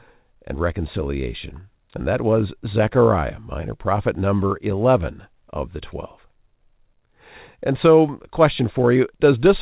and reconciliation. And that was Zechariah, minor prophet number 11 of the 12. And so, question for you Does